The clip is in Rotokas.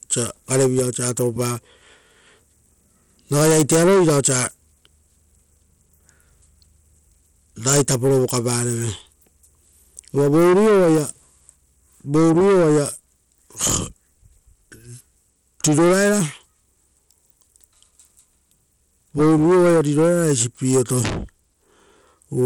osa garevira toupa. Ragai aitearo ira osia ragaitapo vokapa reve. Uva vo urui o-oaia riroraera, vo uruio oaia riroraera ari eisi pii-oto.